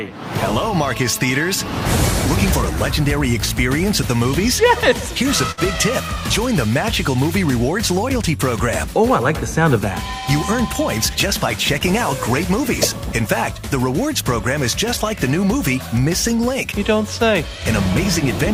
Hello, Marcus Theatres. Looking for a legendary experience at the movies? Yes! Here's a big tip. Join the Magical Movie Rewards loyalty program. Oh, I like the sound of that. You earn points just by checking out great movies. In fact, the rewards program is just like the new movie Missing Link. You don't say. An amazing adventure